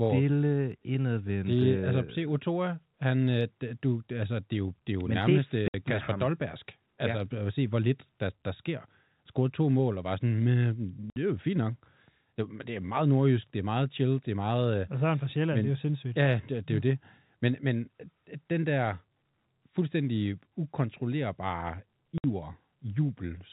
Hvor Stille, indadvendte... Det, altså, se Otoa, han, øh, du, altså, det er jo, det er jo nærmest det er fedt Kasper ham. Dolbergsk. Altså, ja. at se, hvor lidt der, der sker. Skåret to mål og var sådan, det er jo fint nok. Det, det er meget nordjysk, det er meget chill, det er meget... Øh, og så er han fra Sjælland, men, det er jo sindssygt. Ja, det, det er jo det. Men, men øh, den der fuldstændig ukontrollerbare iver, jubel,